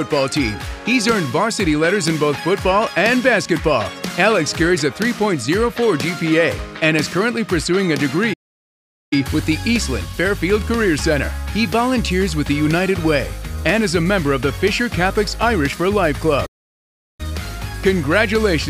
football team. He's earned varsity letters in both football and basketball. Alex carries a 3.04 GPA and is currently pursuing a degree with the Eastland Fairfield Career Center. He volunteers with the United Way and is a member of the Fisher Catholics Irish for Life Club. Congratulations